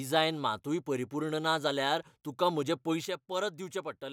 Design मातूय परिपूर्ण ना जाल्यार, तूंकां म्हजे पयशे परत दिवंचे पडटले.